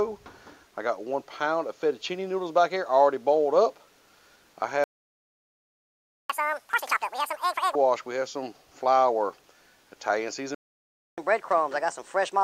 I got one pound of fettuccine noodles back here already boiled up. I have some parsley chopped up. We have some egg for egg wash. We have some flour, Italian seasoned breadcrumbs. I got some fresh